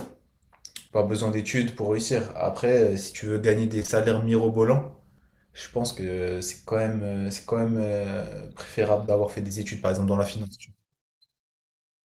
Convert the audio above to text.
pas besoin d'études pour réussir. Après, euh, si tu veux gagner des salaires mirobolants, je pense que c'est quand même, euh, c'est quand même euh, préférable d'avoir fait des études, par exemple, dans la finance. tu